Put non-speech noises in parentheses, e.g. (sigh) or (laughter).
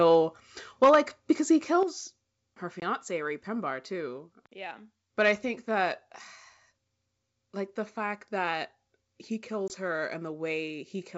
kill well like because he kills her fiance Raye Penber too. Yeah. But I think that (sighs) like the fact that he kills her and the way he